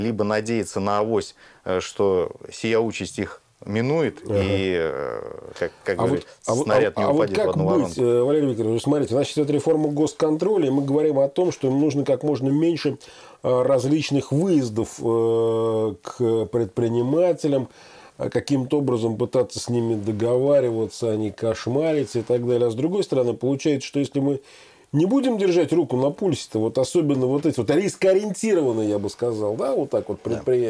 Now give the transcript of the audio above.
либо надеется на авось, что сия участь их минует ага. и, э, как, как а говорит, а вот, снаряд а, не а упадет вот как в одну быть, воронку. Э, Валерий Викторович, смотрите, у нас идет реформа госконтроля, и мы говорим о том, что нужно как можно меньше э, различных выездов к предпринимателям, каким-то образом пытаться с ними договариваться, а не кошмарить и так далее. А с другой стороны, получается, что если мы не будем держать руку на пульсе-то, вот особенно вот эти, вот рискоориентированные, я бы сказал, да, вот так вот предприятия,